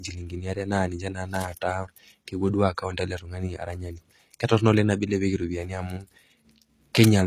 inchilingini are naa ninje na taata kewuo account ele tung'ani aranyani. Ketorrono oleng nabo eilepieki iropiani amu keinyal